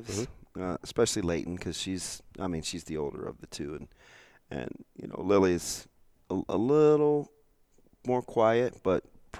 mm-hmm. uh, especially Leighton because she's I mean she's the older of the two, and and you know Lily's a, a little more quiet, but